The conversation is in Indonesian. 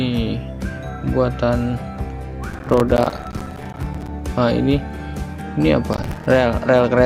nih buatan roda nah ini ini apa rel rel